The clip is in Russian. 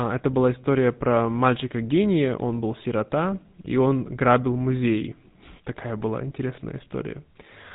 это была история про мальчика-гения, он был сирота, и он грабил музей. Такая была интересная история.